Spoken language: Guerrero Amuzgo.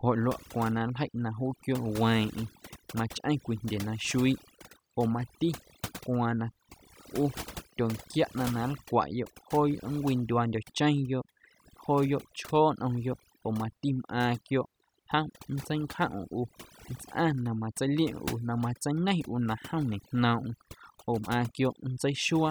joꞌ luaꞌ cwaaⁿ na nljeiꞌ na juuyoꞌ weeⁿꞌeⁿ machꞌeⁿ cwii jndye na xuiiꞌ oo mati cwaaⁿ na ꞌu tyonquiaꞌ ꞌnaⁿ na nlcwaꞌyoꞌ jooyoꞌ nncwindyuaandyo̱cheⁿyoꞌ, jooyoꞌ chjooꞌ nꞌomyoꞌ oo mati mꞌaaⁿ quiooꞌ jom nntseincjomꞌm ꞌu nntsꞌaⁿ na matseiliomꞌm ꞌu na matseiñe ꞌu na jom ñejnoomꞌm oo mꞌaaⁿ quiooꞌ nntseixuaa